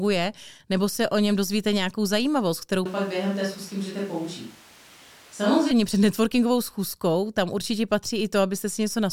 funguje, nebo se o něm dozvíte nějakou zajímavost, kterou pak během té schůzky můžete použít. Samozřejmě před networkingovou schůzkou tam určitě patří i to, abyste si něco